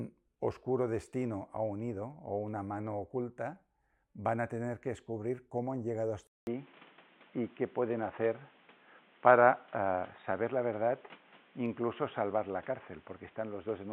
oscuro destino ha unido o una mano oculta, van a tener que descubrir cómo han llegado hasta allí y qué pueden hacer para eh, saber la verdad, incluso salvar la cárcel, porque están los dos en